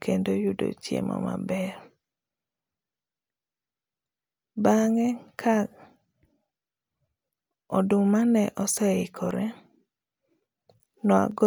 kendo yudo chiemo maber. Bangé ka oduma ne oseikore, ne wagolo